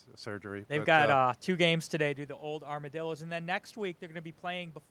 surgery. They've but, got uh, uh, two games today. Do the old armadillos, and then next week they're going to be playing bef-